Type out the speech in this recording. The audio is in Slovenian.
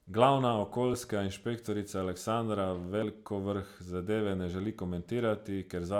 Glavna okoljska inšpektorica Aleksandra Velkovrh zadeve ne želi komentirati, ker